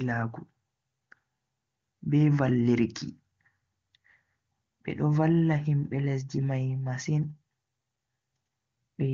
aadilaku be vallirki, bedo valla himbe lesdi mai masin. Be